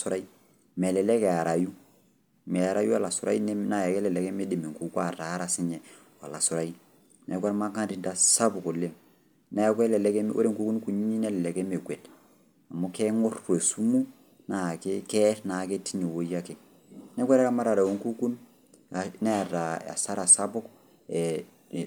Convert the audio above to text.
Melelek earayu. Meerayu olasurai na kelelek imidim enkuku ataara sinye olasurai. Neeku ormang'atinda sapuk oleng. Neeku elelek ore nkukun kunyinyik nelelek emekuet. Amu keng'or tesumu, na keer naake tinewei ake. Neeku ore eramatare onkukun, neeta asara sapuk